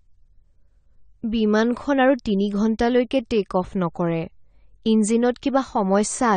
বিমানখন আৰু তিনি ঘণ্টালৈকে টে'ক অফ্ নকৰে। ইঞ্জিনত কিবা সমস্যা